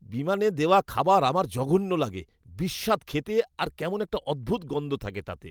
বিমানে দেওয়া খাবার আমার জঘন্য লাগে। বিস্বাদ খেতে আর কেমন একটা অদ্ভুত গন্ধ থাকে তাতে।